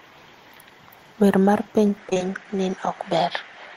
Wer mar piny piny nin ok ber